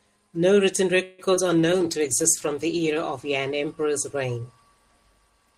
No written records are known to exist from the era of Yan Emperor's reign.